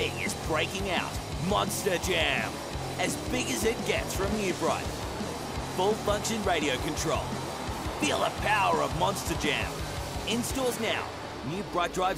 big is breaking out. Monster Jam. As big as it gets from New Bright. Full function radio control. Feel the power of Monster Jam. In stores now. New Bright Drives